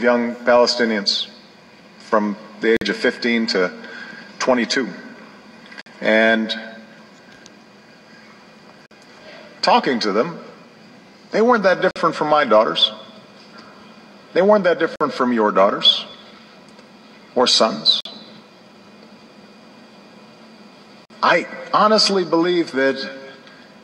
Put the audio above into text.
young Palestinians from the age of 15 to 22. And talking to them, they weren't that different from my daughters. They weren't that different from your daughters or sons. I honestly believe that